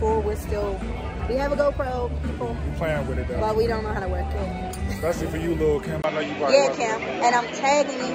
before, we're still we have a GoPro, people. We're playing with it though. But we don't know how to work it. Especially for you, little Cam. I know you probably. Yeah, Cam. And I'm tagging you